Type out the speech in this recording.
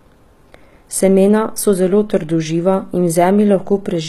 Semena so zelo trdoživa in v zemlji lahko